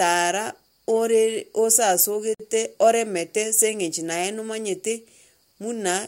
gwatara ore osasogete oremete ase eng'encho naye nomanyete muna